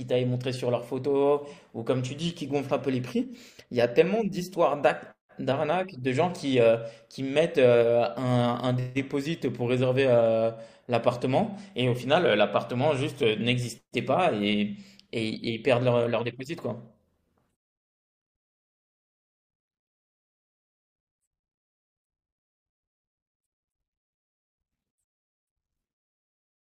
t'avaient montré sur leurs photos, ou comme tu dis, qui gonflent un peu les prix, il y a tellement d'histoires d'ac- d'arnaques, de gens qui, euh, qui mettent euh, un, un dépôt pour réserver euh, l'appartement, et au final, euh, l'appartement juste euh, n'existait pas, et, et, et ils perdent leur, leur dépôt, quoi.